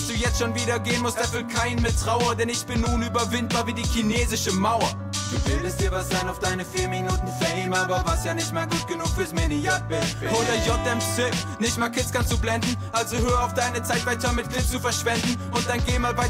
du jetzt schon wieder gehen musst, erfüllt kein mit Trauer, denn ich bin unüberwindbar wie die chinesische Mauer. Du bildest dir was ein auf deine 4 Minuten Fame, aber was ja nicht mal gut genug fürs Mini-J bin. Oder JMC, nicht mal Kids kannst du blenden, also hör auf deine Zeit weiter mit Clips zu verschwenden und dann geh mal